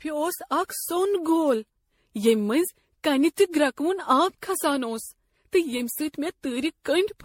اوس اكھ سون گوٚل ییمہِ مٔنٛزۍ كٕنہ تہٕ گرٛكون آب كھسان اوس تہٕ ییمہِ سۭتۍ مےٚ تٲرِ کنڈی